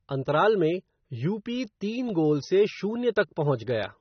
अंतराल में, यूपी तीन गोल से शून्य तक पहुँच गया।